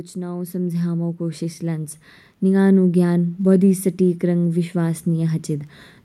आलोचनाओ स्माझ्यामो कोशिश लांच, निंगानु ज्ञान बोदी सटीक रंग विश्वासनिय हाचिद।